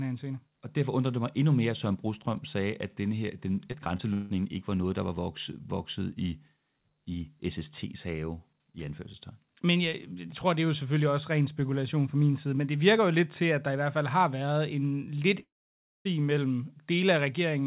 her scene. Og derfor undrer det mig endnu mere, at Søren Brostrøm sagde, at, denne her, den, at grænselukningen ikke var noget, der var vokset, vokset i, i SST's have i anførselstegn. Men jeg, jeg tror, det er jo selvfølgelig også ren spekulation fra min side, men det virker jo lidt til, at der i hvert fald har været en lidt krig mellem dele af regeringen